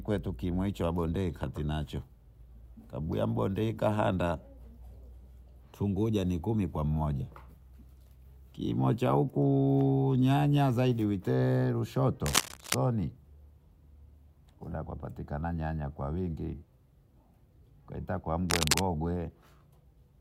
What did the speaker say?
kwetu kimwicho abondeka kinacho kabuu abodeka hands tunguja ni kumi kwa mmoja. Kilochahuku nyanya zaidi lute rushoto soni kule kwa patikana nyanya kwa wingi. kweta kwa mtengogwe